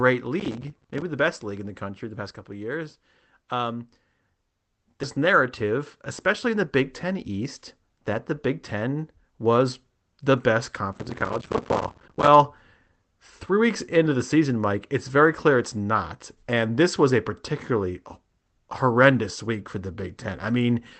great league, maybe the best league in the country the past couple years, um, there this narrative, especially in the Big Ten East, that the Big Ten was the best conference of college football. Well, three weeks into the season, Mike, it's very clear it's not. And this was a particularly horrendous week for the Big Ten. I mean,